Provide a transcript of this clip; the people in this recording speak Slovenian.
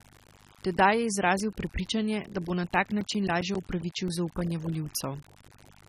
Tedaj je izrazil prepričanje, da bo na tak način lažje upravičil zaupanje volivcev.